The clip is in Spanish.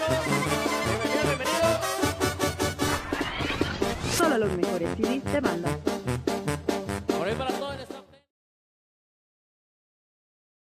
Bienvenido, bienvenido. Solo los mejores CDs de banda.